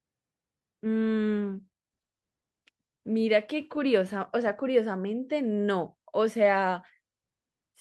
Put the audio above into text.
Mm, mira qué curiosa, o sea, curiosamente no. O sea,